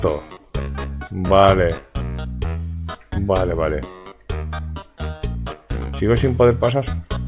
Vale. Vale, vale. ¿Sigo sin poder pasar?